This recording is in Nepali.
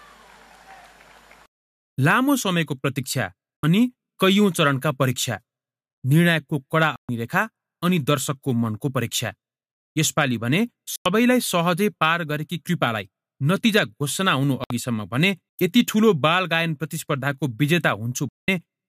लामो समयको प्रतीक्षा अनि कैयौँ चरणका परीक्षा निर्णायकको कडा अग्निरेखा अनि दर्शकको मनको परीक्षा यसपालि भने सबैलाई सहजै पार गरेकी कृपालाई नतिजा घोषणा हुनु अघिसम्म भने यति ठुलो बाल गायन प्रतिस्पर्धाको विजेता हुन्छु भन्ने